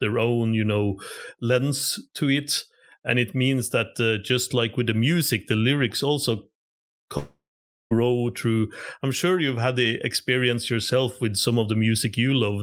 their own, you know, lens to it. And it means that uh, just like with the music, the lyrics also grow through. I'm sure you've had the experience yourself with some of the music you love